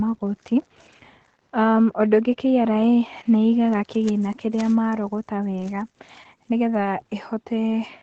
magoti. Ũndũ ũngĩ, KRA nĩ ĩigaga kĩria marogota wega, nĩgetha ĩhote